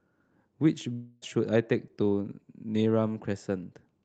which should I take to Neram Crescent